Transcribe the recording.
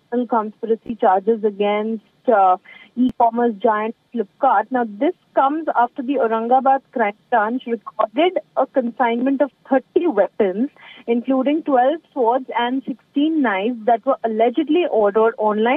criminal conspiracy charges against uh, e-commerce giant Flipkart. Now, this comes after the Aurangabad crime branch recorded a consignment of 30 weapons including 12 swords and 16 knives that were allegedly ordered online